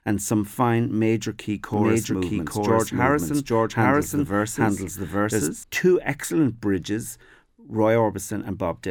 and some fine major key chorus movements. George Harrison handles the verses. There's two excellent bridges, Roy Orbison and Bob